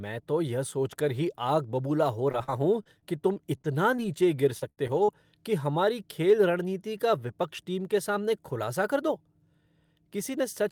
मैं तो यह सोच कर ही आग बबूला हो रहा हूँ की तुम इतना नीचे गिर सकते हो कि हमारी खेल रणनीति का विपक्ष टीम के सामने खुलासा कर दो। किसी ने सच